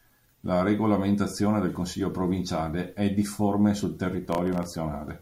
La regolamentazione del consiglio provinciale è difforme sul territorio nazionale.